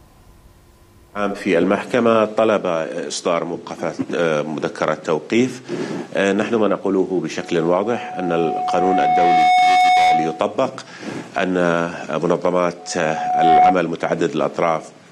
عام في المحكمة طلب إصدار موقفات مذكرة توقيف آه، نحن ما نقوله بشكل واضح أن القانون الدولي وجد ليطبق أن منظمات آه، العمل متعدد الأطراف